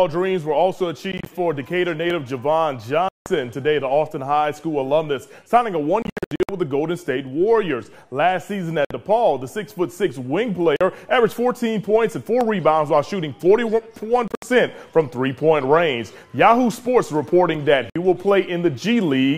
dreams were also achieved for Decatur native Javan Johnson today, the Austin High School alumnus, signing a one-year deal with the Golden State Warriors. Last season at DePaul, the six-foot-six wing player averaged 14 points and four rebounds while shooting 41% from three-point range. Yahoo Sports reporting that he will play in the G League